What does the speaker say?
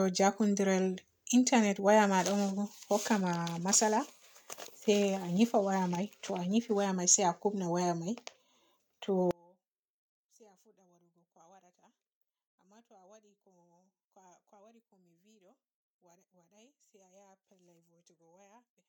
jakundiral intanet waayama ɗon hokka ma matsala se a yiifa waya me, To a yiifi waya me se a kunna waya me to, se a fudda waadugu ko a waadata amma to a waaɗi ko-ko a waaɗi ko mi vi ɗo wa waaday se a ya pellel vi'itigo waya be